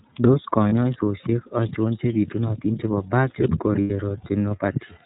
Tos konyoisosiek ochok chebitunotin chebo birdshot chorioretinopathy?